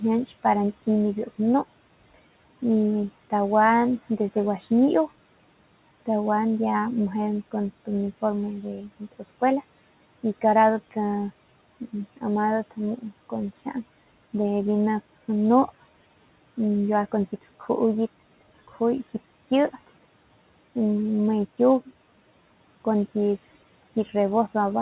tamjiach para nki de ru ganu y taguan desde guaxiñiu taguan ya kun uniforme de ntus skuela y karadat amadat kun xiaun de biu nik ganup kyua kun biu kit skjubit kit lame kiung kun ki rebozo